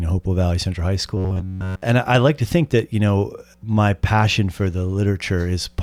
know Hopewell Valley Central High School, and uh, and I like to think that you know my passion for the literature is